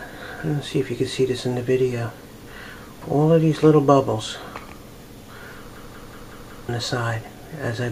Let's see if you can see this in the video. All of these little bubbles on the side as I've